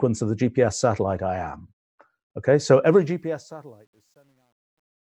of the GPS satellite I am. Okay, so every GPS satellite is sending out a shift